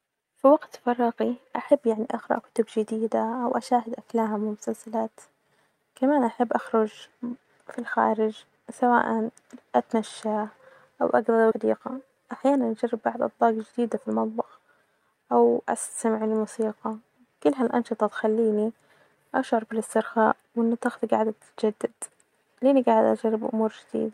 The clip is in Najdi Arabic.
في وقت فراغي أحب يعني أقرأ كتب جديدة وأشاهد أفلام ومسلسلات ،كمان أحب أخرج في الخارج ،سواءا أتمشي أو الحديجة، أحيانا أجرب بعض أصناف جديدة في المطبخ أو أستمع للموسيقي كل هالأنشطه بتخليني أشعر بالإسترخاء وإن طاقتي جاعد تتجدد خليني جاعد أجرب أمور جديدة.